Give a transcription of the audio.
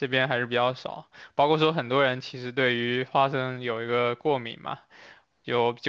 这边还是比较少。包括说很多人其实对于花生有一个过敏嘛，有就